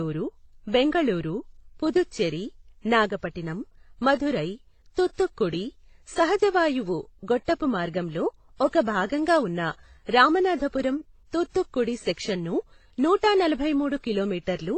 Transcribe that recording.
, బెంగళూరు, పుదుచ్చేరి , నాగపట్టినం, మదురై, తూత్తుక్కుడి, సహజవాయువు గొట్టపు మార్గంలో ఒక భాగంగా ఉన్న రామనాథపురం తూత్తుక్కుడి సెక్షను నూట నలభై మూడు కిలోమీటర్లు